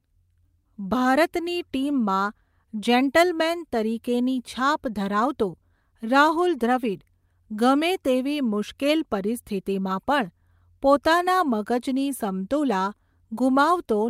ભારતની ટીમમાં જેન્ટલમેન તરીકેની છાપ ધરાવતો રાહુલ દ્રવિડ ગમે તેવી મુશ્કેલ પરિસ્થિતિમાં પણ, પોતાના મગજની સમતુલા ગુમાવતો